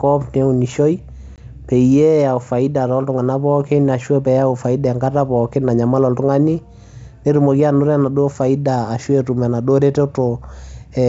enkop neunishoi peyie eyau faida toltunganak pookin ashu peyau faida enkata pookin nanyamal oltungani netumoki anoto enaduo faida ashu etum enaduo reteto